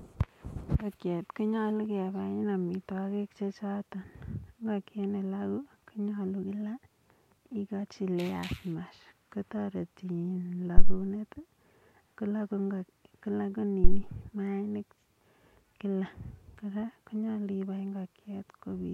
Ingokiek konyalu kebae amwitakik chee chotok ingokiek nee laku konyalu kila iikachii layers mash kotareti lakunet kolaku maainik kila kora konyalu ipaii ingokiet kopiya